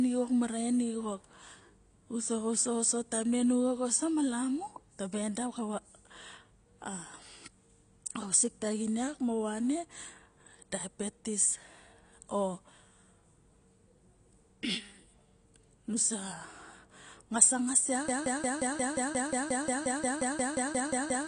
xixok uso uso taim taimm bu en xak mamamu tada endap ka ausik taxin movane daibetis o nusa ngasangas yak